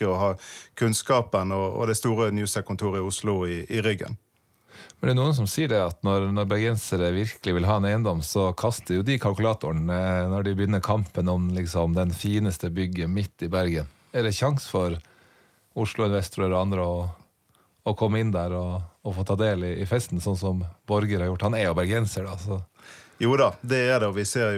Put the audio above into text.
å ha kunnskapen og det store Newsec-kontoret i Oslo i ryggen. Men det er noen som sier det at når, når, bergensere virkelig vil ha en eiendom, så kaster jo de kalkulatoren eh, når de begynner kampen om liksom, den fineste bygget midt i Bergen. Er det kjangs for Oslo investorer og andre å, komme inn der og, og få ta del i, i, festen, sånn som Borger har gjort. Han er jo bergenser, da. så... Jo da, det er det. Og vi ser